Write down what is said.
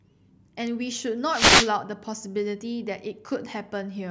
and we should not rule out the possibility that it could happen here